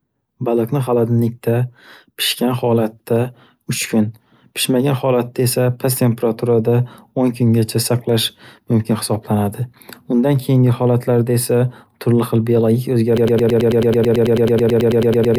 Baliqni xalidinlikda, pishgan holatda uch kun, pishmagan holatda esa past temperaturada o'n kungacha saqlash mumkin hisoblanadi. Undan keyingi holatlarda esa turli xil biologik o'zgarishlar